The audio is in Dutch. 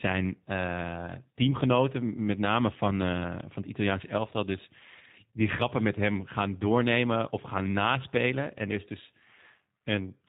zijn eh, teamgenoten... met name van, uh, van het Italiaanse elftal... dus die grappen met hem gaan doornemen of gaan naspelen. En is dus een